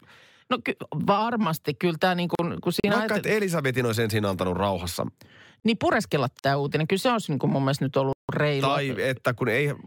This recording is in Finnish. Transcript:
No ky- varmasti, kyllä tämä niin kuin, kun siinä... Vaikka, ajate- että Elisabetin olisi ensin antanut rauhassa. Niin pureskella tämä uutinen, kyllä se olisi niin kuin mun mielestä nyt ollut reilu. Tai että kun ei,